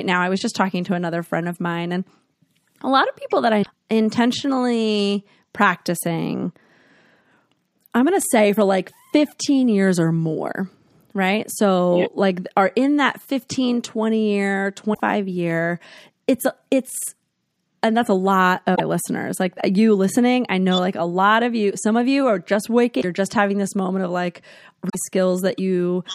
now. I was just talking to another friend of mine and a lot of people that I intentionally practicing I'm going to say for like 15 years or more right? So yeah. like are in that 15, 20 year, 25 year, it's it's and that's a lot my listeners. Like you listening, I know like a lot of you, some of you are just waking you're just having this moment of like, these skills that you